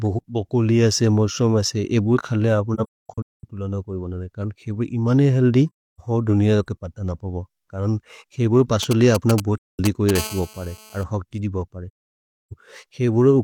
बोको लि असे। मुस्रम् असे, ए बुर् खले अप्न मन्घो लगर् तुलन कोइ बनने। करन् खेबुर् इमने हेअल्थ्य् मन्घो दुनिय दोके पत न पपेग। करन् खेबुर् पसलि अप्न बोद् हेअल्थ्य् कोइ रसे बो परे। अरो हक्ति दि बो परे, खेबुर् और्